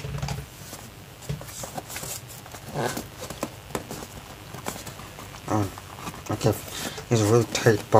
Oh, okay. These are really tight